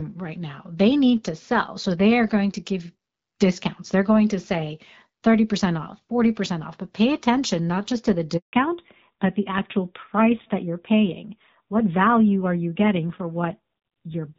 right now. They need to sell. So they are going to give discounts. They're going to say, 30% off, 40% off. But pay attention not just to the discount, but the actual price that you're paying. What value are you getting for what you're